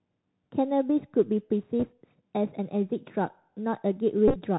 cannabis could be perceived as an exit drug not a gateway drug